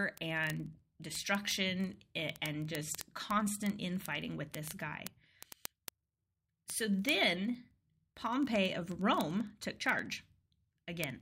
and destruction eh, and just constant infighting with this guy. So then Pompey of Rome took charge. Again,